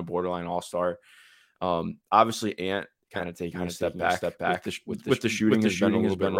borderline all star. Um, obviously Ant kind of taking a step back with the sh- with the shooting has been a little bit